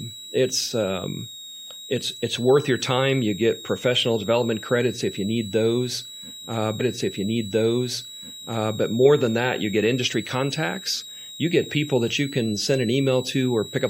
it's um, it's it's worth your time. You get professional development credits if you need those, uh, but more than that, you get industry contacts. You get people that you can send an email to or pick up